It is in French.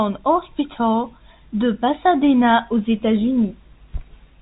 Hospital de Pasadena aux États-Unis.